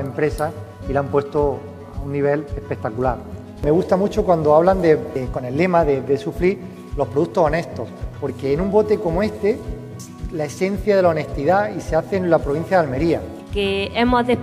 empresa y la han puesto a un nivel espectacular. Me gusta mucho cuando hablan de, con el lema de, de los productos honestos, porque en un bote como este la esencia de la honestidad y se hace en la provincia de Almería. Que hemos